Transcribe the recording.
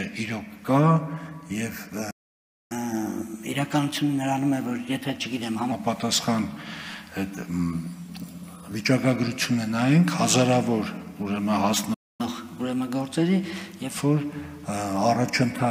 իրոք կա եւ իրականությունը նրանում է որ եթե չգիտեմ համապատասխան վիճակագրությունը նայենք հազարավոր ուրեմն հասնող ուրեմն գործերի երբ որ առաջընթաց